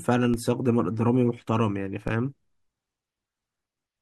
فعلا سياق دم- درامي محترم يعني فاهم